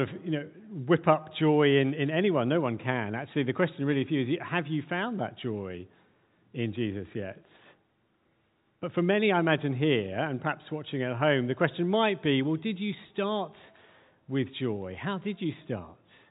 of you know, whip up joy in, in anyone. No one can. Actually, the question really for you is have you found that joy in Jesus yet? But for many, I imagine here, and perhaps watching at home, the question might be well, did you start with joy. How did you start?